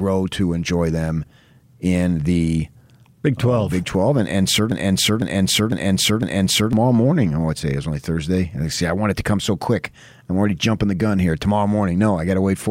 grow to enjoy them in the Big uh, 12. Uh, Big 12, and, and certainly tomorrow morning. Oh, I'd say it's only Thursday. And see, I want it to come so quick. I'm already jumping the gun here. Tomorrow morning, no, I got to wait